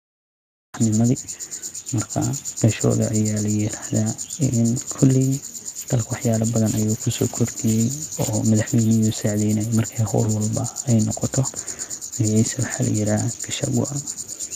madaxnimadii. Gachagua ayaa la yiraahdaa, dalka waxyaalo badan ayuu ku soo kordhiyay, in madaxwaynaha uu u sacidinayo marka hawl walbo ay noqoto.